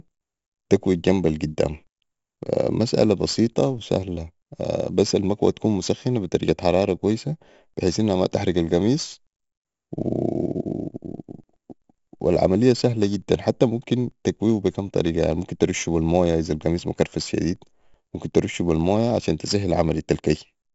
تكوي الواجهه القدام مسالة بسيطة وسهله بس المكوه تكون مسخنه بي درجة حرارة كويسه بحيث إنها ما تحرق القميص والعمليه ساهله جدا حتي ممكن تكويهو بي كم طريقة يعني ممكن ترشو بي المويه لو القميص مكرفس شديد ممكن ترشو بي المويه عشان تسهل عملية الكي